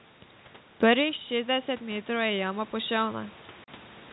Prvih šestdeset metrov je jama poševna.